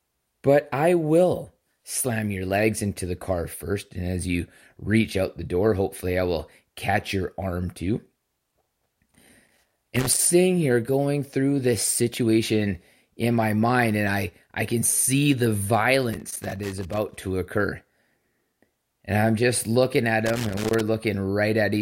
but I will slam your legs into the car first. And as you reach out the door, hopefully I will catch your arm too. And I'm sitting here going through this situation in my mind, and I, I can see the violence that is about to occur. And I'm just looking at him, and we're looking right at